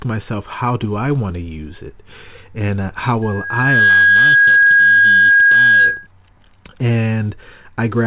myself how do i want to use it and uh, how will i allow myself to be used by it and i